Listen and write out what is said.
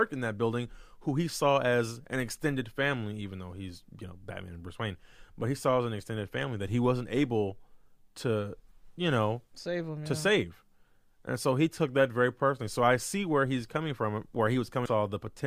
in that building who he saw as an extended family, even though he's, you know, Batman and Bruce Wayne, but he saw as an extended family that he wasn't able to, you know, save him, to yeah. save. And so he took that very personally. So I see where he's coming from, where he was coming saw the potential